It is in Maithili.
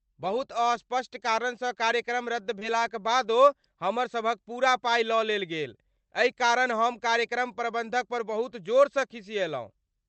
बहुत अस्पष्ट करण स कार्यक्रम रद्द भेला क बादो हमरा सभक पूरा पाइ लऽ लेल गेल, एहि कारण हम कार्यक्रम प्रबन्धकपर बहुत जोर स खिसिएलहुँ ।